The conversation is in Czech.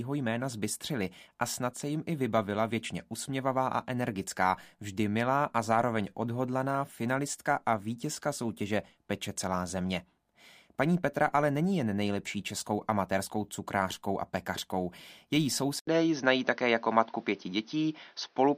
jména zbystřili a snad se jim i vybavila věčně usměvavá a energická, vždy milá a zároveň odhodlaná finalistka a vítězka soutěže Peče celá země. Paní Petra ale není jen nejlepší českou amatérskou cukrářkou a pekařkou. Její sousedé ji znají také jako matku pěti dětí,